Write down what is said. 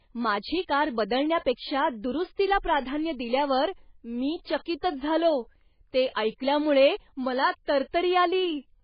माझी कार बदलण्यापेक्षा दुरुस्तीला प्राधान्य दिल्यावर मी चकीतच झालो. ते ऐकल्यामुळे मला तरतरी आली.